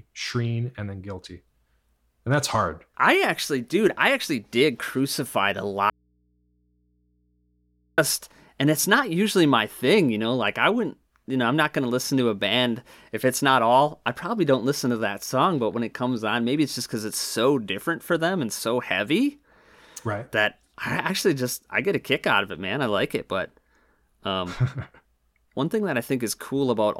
Shreen, and then guilty. And that's hard. I actually, dude, I actually did crucified a lot. just and it's not usually my thing, you know, like I wouldn't you know, I'm not going to listen to a band if it's not all. I probably don't listen to that song, but when it comes on, maybe it's just because it's so different for them and so heavy right that i actually just i get a kick out of it man i like it but um, one thing that i think is cool about